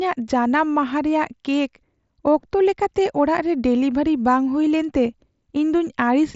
ᱤᱧᱟᱹᱜ ᱡᱟᱱᱟᱢ ᱢᱟᱦᱟ ᱨᱮᱭᱟᱜ ᱠᱮᱠ ᱚᱠᱛᱚ ᱞᱮᱠᱟᱛᱮ ᱚᱲᱟᱜ ᱨᱮ ᱰᱮᱞᱤᱵᱷᱟᱨᱤ ᱵᱟᱝ ᱦᱩᱭ ᱞᱮᱱᱛᱮ ᱤᱧᱫᱩᱧ ᱟᱹᱲᱤᱥ